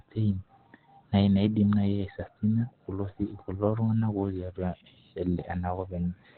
naidim naaji ai sustain kulo tunganak otii ene kop enye.